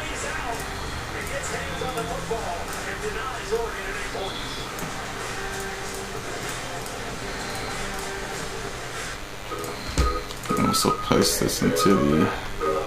So i paste this into the